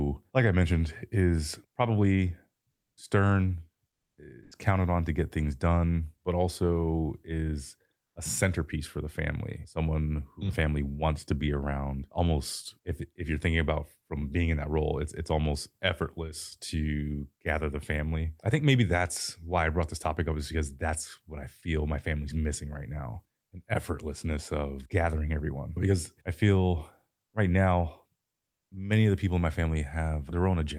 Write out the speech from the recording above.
who, like I mentioned, is probably stern, is counted on to get things done, but also is a centerpiece for the family, someone who mm. the family wants to be around. Almost, if if you're thinking about from being in that role, it's it's almost effortless to gather the family. I think maybe that's why I brought this topic up is because that's what I feel my family's missing right now: an effortlessness of gathering everyone. Because I feel right now many of the people in my family have their own agenda